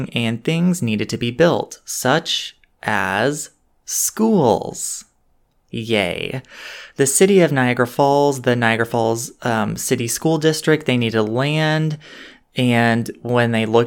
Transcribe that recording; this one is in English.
and things needed to be built, such as schools. Yay the city of Niagara Falls, the Niagara Falls um, City School District, they needed land. And when they looked